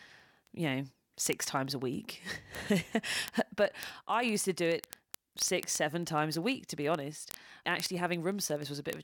you know, six times a week. but I used to do it six, seven times a week, to be honest. Actually, having room service was a bit of a